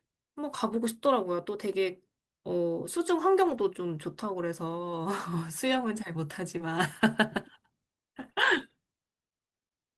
뭐 가보고 싶더라고요. 또 되게, 어, 수중 환경도 좀 좋다고 그래서, 수영은 잘 못하지만.